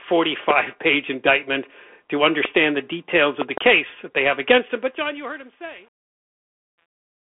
45 page indictment to understand the details of the case that they have against him. But, John, you heard him say that